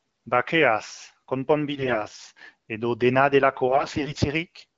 Bakeaz, konponbideaz, edo dena delakoaz iritzirik?